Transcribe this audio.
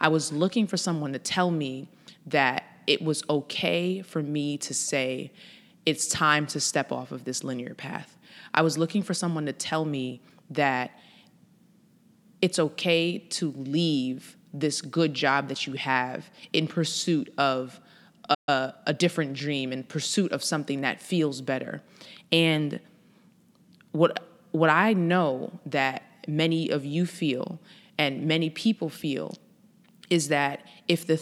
I was looking for someone to tell me that it was okay for me to say, it's time to step off of this linear path. I was looking for someone to tell me that it's okay to leave this good job that you have in pursuit of a, a different dream in pursuit of something that feels better. And what what I know that many of you feel and many people feel is that if the